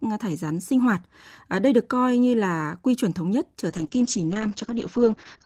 thải rắn sinh hoạt. À, đây được coi như là quy chuẩn thống nhất trở thành kim chỉ nam cho các địa phương